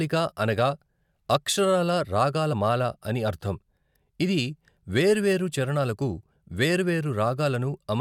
అనగా అక్షరాలా రాగాల మాల అని అర్ధం, ఇది వేర్వేరు చారణాలకు వేర్వేరు రాగాలను